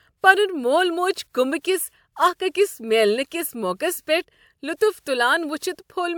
پنن مول موج كُمبہٕ كِس اكھ اكِس میلنہٕ کس موقس پیٹھ لطف تلان وٕچھِتھ پھوٚل